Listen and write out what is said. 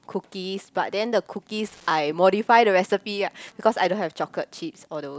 cookies but then the cookies I modify the recipe because I don't have chocolate chips all those